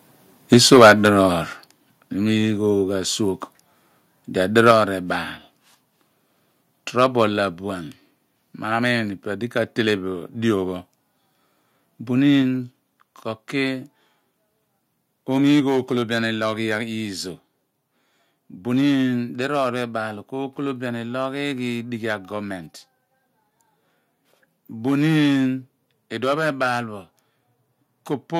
esoph adiroor emiigh oogh asuogh di adiroor rebaal torubo ohla buan ma miin ipe odi ka fele bo dio pho bumin ko ki oomigh okolobian ilo oghi ghi izoh buniin diroor di ebaal kookolobian ilo oghi ghi idighi agoment buniin iduon pho ebaal bo ko pogh